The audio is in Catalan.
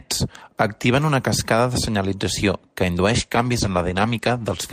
activen una cascada de senyalització que indueix canvis en la dinàmica dels